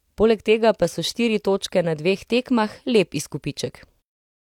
Poleg tega pa so štiri točke na dveh tekmah lep izkupiček.